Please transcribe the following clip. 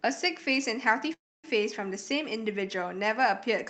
a sick face and healthy face from the same individual never appeared